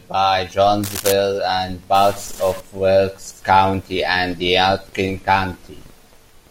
nearby Jonesville and parts of Wilkes County and Yadkin County.